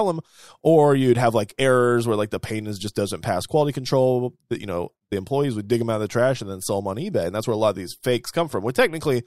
them or you'd have like errors where like the paint is just doesn't pass quality control you know the employees would dig them out of the trash and then sell them on ebay and that's where a lot of these fakes come from well technically